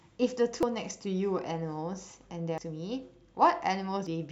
if the two next to you were animals and there to me what animals they be